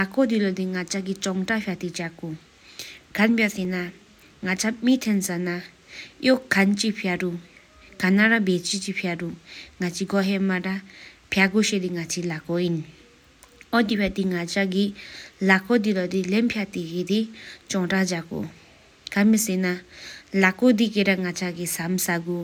ཨོ་དི་ཕྱ་ཏི་ལ་ཀོ་དི་ཆང་ཏ་ཛཀ་གུ་པོ་དི་ལེབ་ཏི་ཏ་ཁེ་ཅི་ཏ་ཧེ་པོ་ཨན།